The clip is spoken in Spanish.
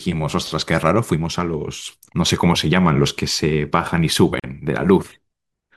dijimos, ostras, qué raro, fuimos a los, no sé cómo se llaman, los que se bajan y suben de la luz.